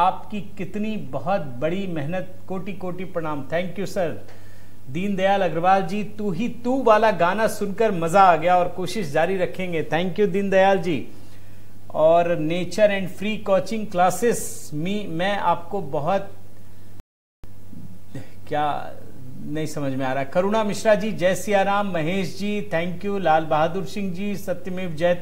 आपकी कितनी बहुत बड़ी मेहनत कोटि कोटि प्रणाम thank you sir Deendayal Agarwal ji तू ही तू वाला गाना सुनकर मज़ा आ गया और कोशिश जारी रखेंगे थैंक यू दीनदयाल जी और nature and free coaching classes मी मैं आपको बहुत क्या नहीं समझ में आ रहा करुणा मिश्रा जी जय सियाराम महेश जी थैंक यू लाल बहादुर सिंह जी सत्यमेव जयते